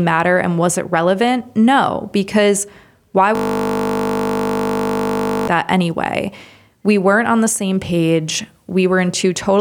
matter and was it relevant? No, because why that anyway? We weren't on the same page. We were in two totally